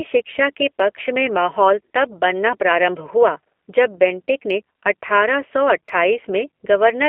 शिक्षा के पक्ष में माहौल तब बनना प्रारंभ हुआ जब बेंटिक ने अठारह सौ अट्ठाईस में गर्वनर